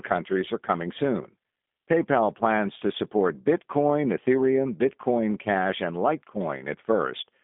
countries are coming soon. PayPal plans to support Bitcoin, Ethereum, Bitcoin Cash, and Litecoin at first.